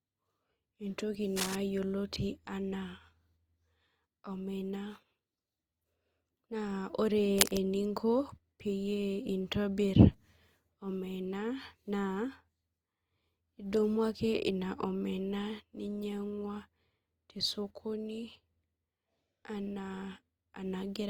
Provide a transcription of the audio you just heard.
ntoki naa yeloti anaa omena, naa ore eninko peyie intobirr omena naa idumu ake nenia omena ninyeng'ua te sokoni anaa nagira